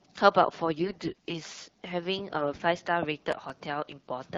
how about for you do is having a five star rated hotel important